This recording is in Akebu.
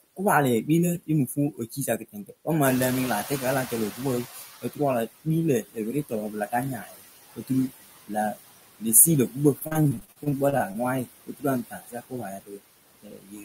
okopaa lee kpii lǝ yɨŋ mɨ fuu otui sa kɨtɨŋkǝ wǝ mɨŋ ǝ lǝǝmɩyɩ rɨ lä attɛɛkǝ we wǝ a la tɔ lö gukpǝ we oturu ǝlǝ kpii lǝ eperetɔpǝ pɨla ka nya yɩ oturu pɨle si lö gukpǝ fanyiŋ pɨlǝ kpǝ láa ŋwaayǝ fayɩŋ oturu ǝ lɨŋ tɨ azaŋ kopaa rɨ